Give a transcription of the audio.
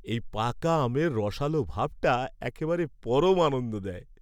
এই পাকা আমের রসালো ভাবটা একেবারে পরম আনন্দ দেয়।